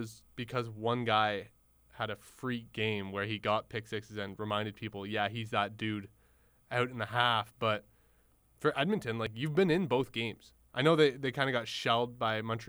was because one guy had a freak game where he got pick sixes and reminded people, yeah, he's that dude out in the half. But for Edmonton, like you've been in both games. I know they, they kind of got shelled by Montreal